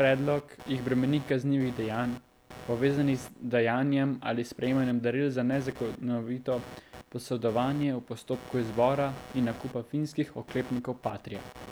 predlog jih bremeni kaznivih dejanj, povezanih z dajanjem ali sprejemanjem daril za nezakonito posredovanje v postopku izbora in nakupa finskih oklepnikov patria.